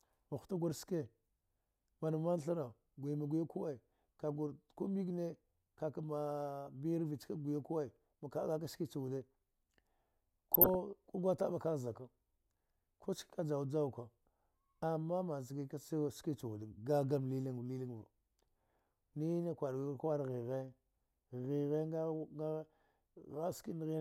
huta gur ske man manthara gwi ma guy akua kagur kumikne birvichaka gwiyu ku’a ma ka’a ka’ a ka sji cha wude k uku gwataɓa ka’a zaka kushi kajaudu jauka ama zaka ski ski chu wude nga gam lilang lilanng va nine kwal gur kwar ghighe ghighe anda